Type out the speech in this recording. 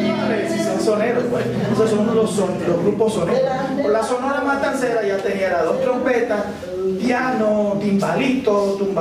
Esos son los, son, los grupos sonoros. La sonora matancera ya tenía dos trompetas, piano, timbalito,